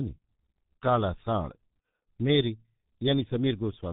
काला साण मेरी यानी समीर गोस्वामी